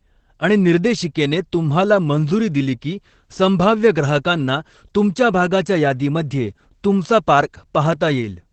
आणि निर्देशिकेने तुम्हाला मंजुरी दिली की, संभाव्य ग्राहकांना तुमच्या भागाच्या यादीमध्ये तुमचा पार्क पाहता येईल.